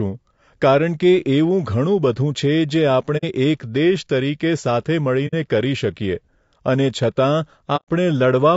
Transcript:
છું કારણ કે એવું ઘણું બધું છે, જે આપણે એક દેશ તરીકે સાથે મળીને કરી શકીએ અને છતાં આપણે લડવામાં